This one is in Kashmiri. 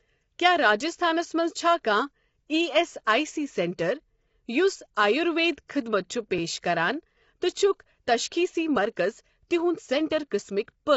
کیٛاہ راجستھانس مَنٛز چھا کانٛہہ E S I C centre یُس آیوروید خدمت چھُ پیش کران تہٕ چھُکھ تشخیٖصی مرکز تِہنٛدِ سینٹر قٕسمٕکۍ